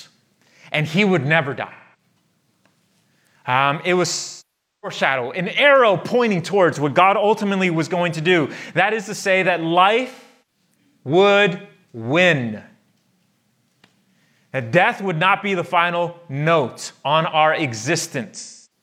and he would never die. Um, it was foreshadow, an arrow pointing towards what God ultimately was going to do. That is to say, that life would win. That death would not be the final note on our existence.